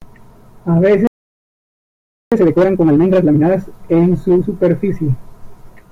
A veces se decoran con almendras laminadas en su superficie.